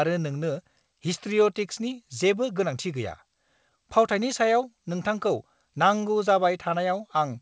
आरो नोंनो हिस्ट्रिय'निक्सनि जेबो गोनांथि गैया। फावथाइनि सायाव नोंथांखौ नांगौ जाबाय थानायाव आं